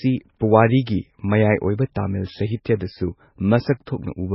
ꯑꯁꯤ ꯄꯨꯋꯥꯔꯤꯒꯤ ꯃꯌꯥꯏ ꯑꯣꯏꯕ ꯇꯥꯃꯤꯜ ꯁꯍꯤꯇ꯭ꯌꯥꯗꯁꯨ ꯃꯁꯛ ꯊꯣꯛꯅ ꯎꯕ